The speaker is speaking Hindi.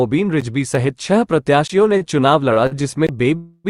मोबीन रिजबी सहित छह प्रत्याशियों ने चुनाव लड़ा जिसमें बेबी